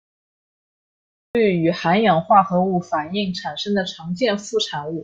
氯与含氧化合物反应产生的常见副产物